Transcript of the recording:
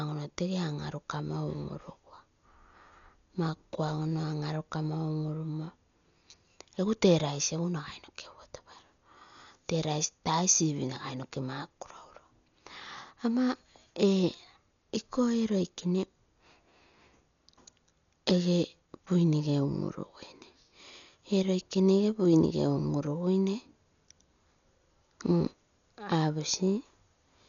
kuagono tege an anekaguo un uruguo kuagono an arukamo egu tee nice nagai noke uotoparo. Tee rice tai ship nagai noke muakuro uro. Ama ee roikene epe buin nige un urupuine ee loikene ege buin nige un uruguine aposi.